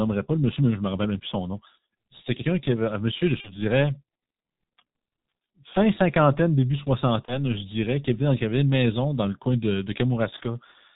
nommerai pas le monsieur, mais je ne me rappelle même plus son nom. C'était quelqu'un qui avait, un monsieur, je dirais, fin cinquantaine, début soixantaine, je dirais, qui habitait dans le cabinet de maison dans le coin de, Kamouraska.